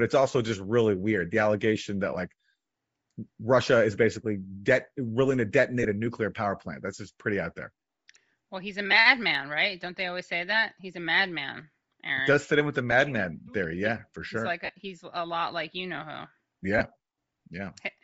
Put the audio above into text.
it's also just really weird. The allegation that like Russia is basically willing to detonate a nuclear power plant. That's just pretty out there. Well, he's a madman, right? Don't they always say that? He's a madman. Aaron. Does fit in with the madman theory, yeah, for sure. He's like a, he's a lot like you know who. Yeah, yeah.